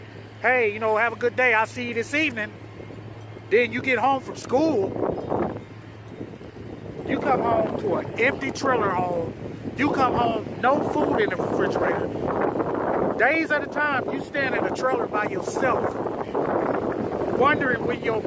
Hey, you know, have a good day. I'll see you this evening. Then you get home from school, you come home to an empty trailer home. You come home, no food in the refrigerator. Days at a time, you stand in a trailer by yourself, wondering when your